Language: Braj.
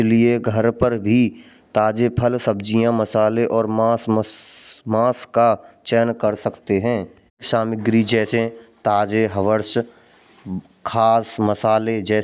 इसलिए घर पर भी ताज़े फल सब्जियाँ, मसाले और मांस मांस का चयन कर सकते हैं। सामग्री जैसे ताज़ा हावर्स, खास मसाले